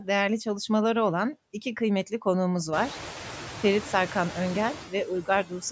değerli çalışmaları olan iki kıymetli konuğumuz var. Ferit Sarkan Öngel ve Uygar Dursun